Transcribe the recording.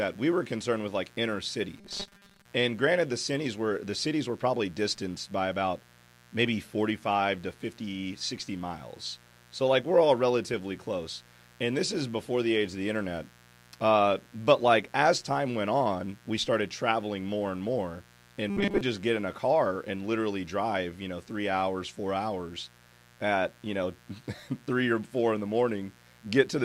that. We were concerned with like inner cities. And granted the cities were the cities were probably distanced by about maybe 45 to 50 60 miles. So like we're all relatively close. And this is before the age of the internet. Uh, but like as time went on, we started traveling more and more and we would just get in a car and literally drive, you know, 3 hours, 4 hours at you know three or four in the morning, get to the